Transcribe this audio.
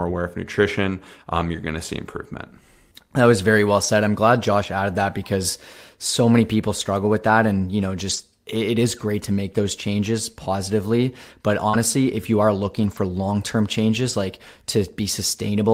aware of nutrition um, you're going to see improvement that was very well said. I'm glad Josh added that because so many people struggle with that. And, you know, just it is great to make those changes positively. But honestly, if you are looking for long term changes, like to be sustainable,